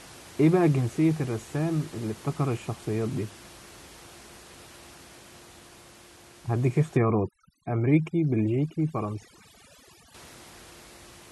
إيه بقى جنسية الرسام اللي ابتكر الشخصيات دي؟ هديك اختيارات أمريكي بلجيكي فرنسي